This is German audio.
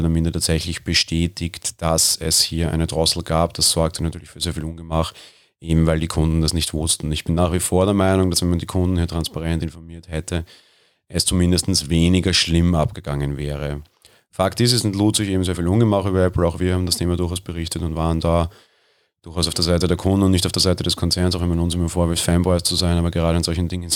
oder minder tatsächlich bestätigt, dass es hier eine Drossel gab. Das sorgte natürlich für sehr viel Ungemach, eben weil die Kunden das nicht wussten. Ich bin nach wie vor der Meinung, dass wenn man die Kunden hier transparent informiert hätte, es zumindest weniger schlimm abgegangen wäre. Fakt ist, es entlud sich eben sehr viel Ungemach über Apple. Auch wir haben das Thema durchaus berichtet und waren da durchaus auf der Seite der Kunden und nicht auf der Seite des Konzerns, auch wenn man uns immer vorwirft, Fanboys zu sein. Aber gerade in solchen Dingen